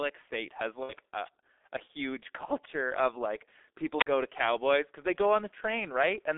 like SAIT has like a, a huge culture of like people go to cowboys because they go on the train, right? And